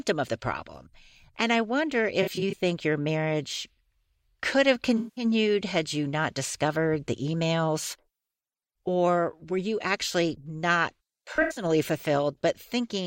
of the problem. And I wonder if you think your marriage could have continued had you not discovered the emails, or were you actually not personally fulfilled, but thinking